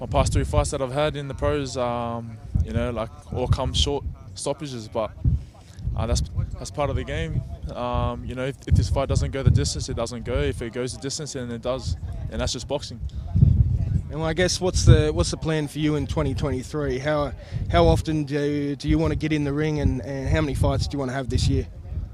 my past three fights that I've had in the pros, um, you know, like all come short stoppages, but uh, that's that's part of the game. Um, you know, if, if, this fight doesn't go the distance, it doesn't go. If it goes the distance, then it does, and that's just boxing. And well, I guess what's the what's the plan for you in 2023? How how often do you, do you want to get in the ring, and, and how many fights do you want to have this year?